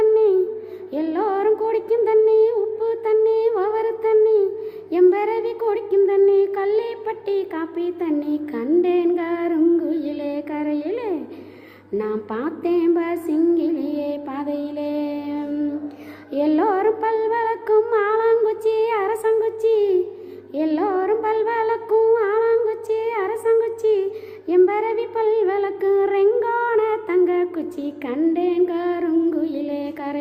தண்ணி எல்லோரும் தண்ணி கண்டேன் கருங்குயிலே கரையிலே நான் பார்த்தேன் சிங்கிலியே பாதையிலே எல்லோரும் பல் வளர்க்கும் ஆலாங்குச்சி அரசங்குச்சி எல்லோரும் பல் வளர்க்கும் ஆலாங்குச்சி அரசங்குச்சி எம்பரவி பல் வளர்க்கும் ரெங்கோன தங்க குச்சி கண்டேன் கருங்குயிலே